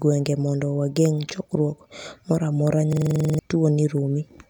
egwenige monido wagenig chokruok moro amora tuo nii rumi.